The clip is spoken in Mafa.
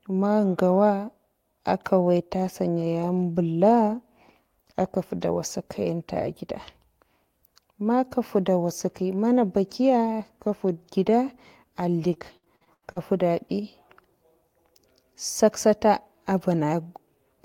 man gauwa'aka nwoy tasa ngaya mbela'a aka fwud nwatskaii nta a'gida man ka nfwud watsakai mana bakiya aka nfwuda gida'a azlik ka nfwuda bi sak'sata avana